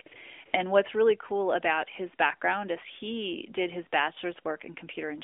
And what's really cool about his background is he did his bachelor's work in computer